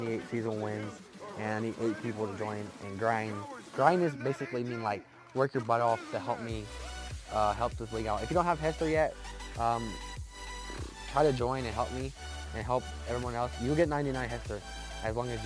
season wins, and I need 8 people to join and grind. Grind is basically mean like work your butt off to help me uh, help this league out. If you don't have Hester yet, um, try to join and help me and help everyone else. You'll get 99 Hester as long as